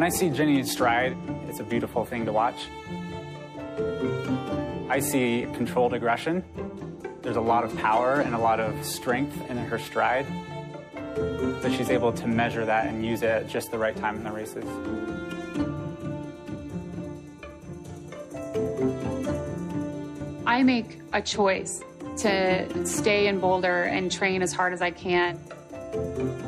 I see Jenny stride, it's a beautiful thing to watch. I see controlled aggression there's a lot of power and a lot of strength in her stride, but she's able to measure that and use it at just the right time in the races. I make a choice to stay in Boulder and train as hard as I can.